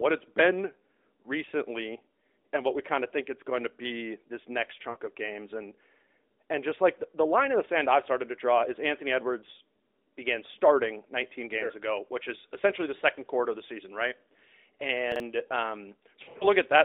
what it's been recently, and what we kind of think it's going to be this next chunk of games, and and just like the, the line in the sand I've started to draw is Anthony Edwards began starting 19 games sure. ago, which is essentially the second quarter of the season, right? And um, so I want to look at that